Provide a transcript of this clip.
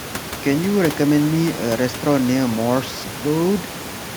can you recommend me a restaurant near Morse Road